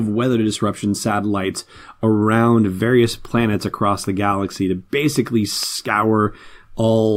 weather disruption satellites around various planets across the galaxy to basically scour all